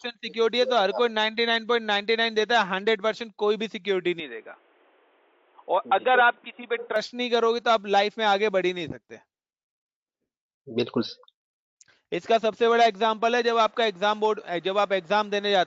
percent security है तो हर कोई 99.99 देता है 100 परसेंट कोई भी सिक्योरिटी नहीं देगा और अगर आप किसी पे ट्रस्ट नहीं करोगे तो आप लाइफ में आगे बढ़ ही नहीं सकते बिल्कुल इसका सबसे बड़ा एग्जाम्पल है जब आपका एग्जाम बोर्ड जब आप एग्जाम देने